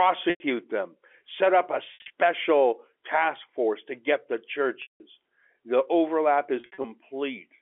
prosecute them, set up a special task force to get the churches. The overlap is complete,